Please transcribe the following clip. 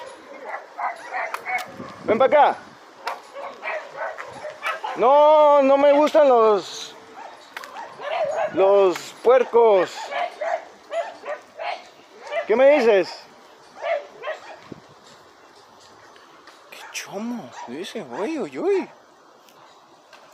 Ven para acá. No, no me gustan los... Los puercos. ¿Qué me dices? ¿Cómo? Dice, güey, uy, uy.